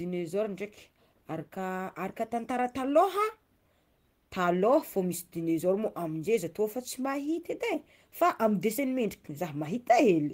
dinôzôrô ndraiky araka araka tantara taloha taloha fô misy dinôsôro mo amizao zah tô fa tsy mahita edy e, fa amy dessin anime ndraiky zah mahita